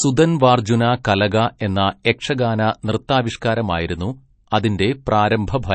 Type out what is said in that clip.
സുദൻവാർജ്ജുന കലഗ എന്ന യക്ഷഗാന നൃത്താവിഷ്കാരമായിരുന്നു അതിൻ്റെ പ്രാരംഭഫലം.